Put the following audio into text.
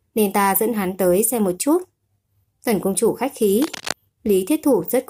nên ta dẫn hắn tới xem một chút. Tần Công Chủ khách khí, Lý thiết thủ rất